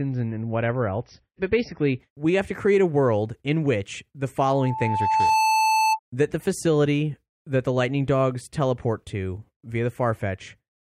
and, and whatever else. But basically, we have to create a world in which the following things are true that the facility that the lightning dogs teleport to via the Farfetch